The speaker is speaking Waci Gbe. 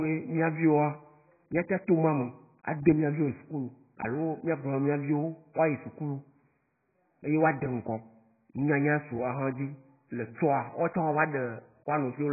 be mía vi woa mía tɛn to ma me a de miavi wo yi sukulu alo mía kplɔ na mía vi wo wa yi sukulu, eye wa de ŋkɔ. Ŋunyãnyã wa su wa hã dzi. Le tsɔa, wa tsã wa va ɖe wa nɔvi wɔ